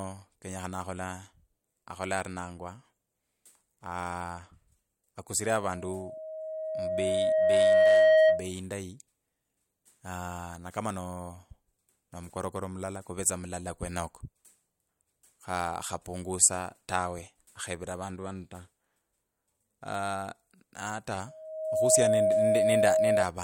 kenyekhana akhole aaah arinangwa aaah akusirye avandu mubei bei indai, khubei indai aaah na kama no no- nomukorokoro mlala kuvee tsa mulala kwenoko khapungusa tawe akheivara vandu vano ta, alaaa… ata okhusiana nend- nende nende